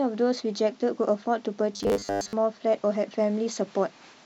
of those rejected could afford to purchase a small flat or had family support